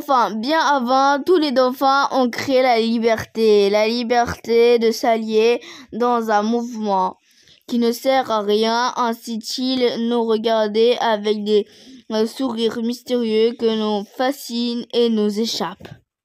Dauphin, bien avant, tous les dauphins ont créé la liberté, la liberté de s'allier dans un mouvement qui ne sert à rien, ainsi-t-il nous regarder avec des euh, sourires mystérieux que nous fascinent et nous échappent.